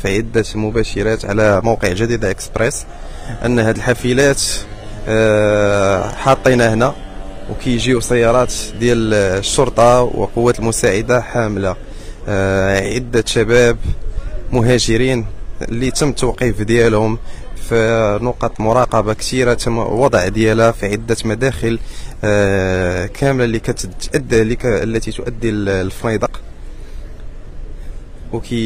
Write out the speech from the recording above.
في عده مباشرات على موقع جديده اكسبريس ان هذه الحافلات آه، حاطينها هنا وكيجيو سيارات ديال الشرطه وقوات المساعده حامله آه، عده شباب مهاجرين اللي تم التوقيف ديالهم في نقط مراقبه كثيره تم وضع ديالها في عده مداخل آه، كامله اللي كتتأدى اللي ك... التي تؤدي الفيضق